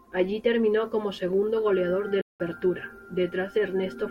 Allí terminó como segundo goleador del Apertura, detrás de Ernesto